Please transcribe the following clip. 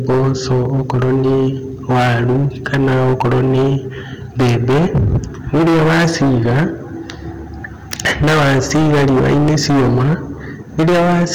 mboco, okorwo nĩ waru kana okorwo nĩ mbembe, rĩrĩa waciga, na waciga riũa-inĩ cioma, rĩrĩa